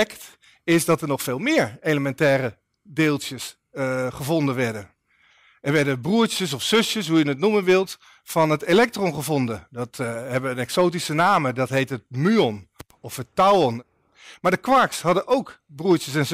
ontdekt, is dat er nog veel meer elementaire deeltjes eh, gevonden werden. Er werden broertjes of zusjes, hoe je het noemen wilt, van het elektron gevonden. Dat eh, hebben een exotische naam, dat heet het muon of het tauon. Maar de quarks hadden ook broertjes en